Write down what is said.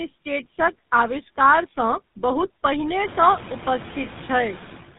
स्केट्सक आविष्कारसँ बहुत पहिनेसँ उपस्थित छै।